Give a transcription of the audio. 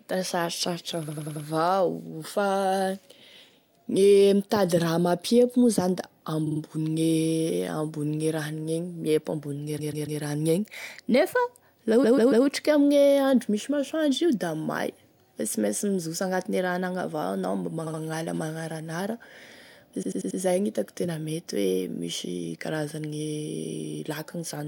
Da sarosarotry avao, fa e gne mitady raha mampihempo moa zany da ambony gne ambony gne rano gn'egny miepo ambony gne rano gn'egny nefa, la ohatry ke amigne andro misy masoandro io da may da sy mainsy mizoso agnatigne rano agny avao anao mangala manaranara, izay gn'hitako tena mety hoe misy karazane lakagny zany